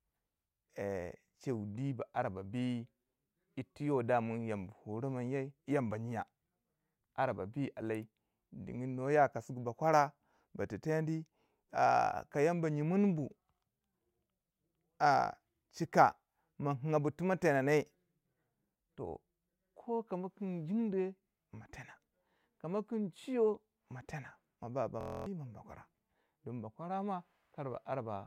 yi cheu di ba ara ba bwi yir ti yo daman yamba pore munyei ba nyiya ara ba bwi a lai dingin nwo ya kasigu bakwara ba tinteni a'a ka Yamba yinmumbu a'a chika ma kinganbu ti ma tena ne, toh koka ma pwei jinde ma tena, ka ma kun chiyo ma tena, ma ba ba bwi mun bakwara don ba bakwara ma kar ba.